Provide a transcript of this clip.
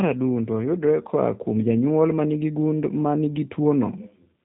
adundo yudore koa kuom jonyuol manigi gund manigi tuo no